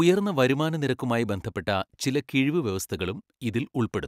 ഉയർന്ന വരുമാന നിരക്കുമായി ബന്ധപ്പെട്ട ചില കിഴിവ് വ്യവസ്ഥകളും ഇതിൽ ഉൾപ്പെടുന്നു.